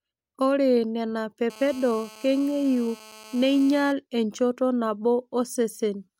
Ore nene pepedo kengeyu neinyal enchoto nabo osesen.